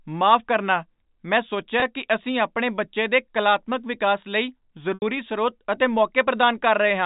ਮਾਫ਼ ਕਰਨਾ? ਮੈਂ ਸੋਚਿਆ ਕਿ ਅਸੀਂ ਆਪਣੇ ਬੱਚੇ ਦੇ ਕਲਾਤਮਕ ਵਿਕਾਸ ਲਈ ਜ਼ਰੂਰੀ ਸਰੋਤ ਅਤੇ ਮੌਕੇ ਪ੍ਰਦਾਨ ਕਰ ਰਹੇ